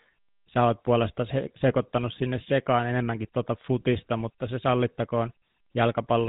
sä oot puolesta se- sekoittanut sinne sekaan enemmänkin tota futista, mutta se sallittakoon jalkapallo